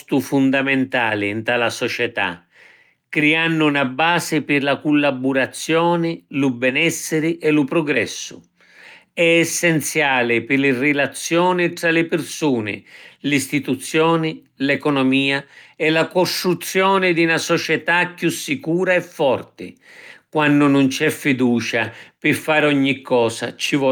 fundamentali nta la società, criannu na basi pi la cullaburazioni, lu benessiri e lu progressu. È essenziali pi li rilazioni tra li pirsuni, l’istituzioni, l’economia e la custruzioni di na società chiù sicura e forti. Quannu nun c’è fiducia, pi fari ogni cosa ci voli